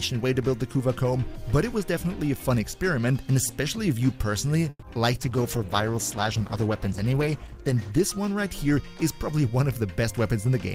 way to build the Kuva Kohm, but it was definitely a fun experiment, and especially if you personally like to go for viral slash on other weapons anyway, then this one right here is probably one of the best weapons in the game